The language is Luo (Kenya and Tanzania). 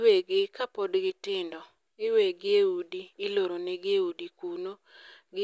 iwegi kapod gitindo, iwegi e udi iloro negi e udi kuro,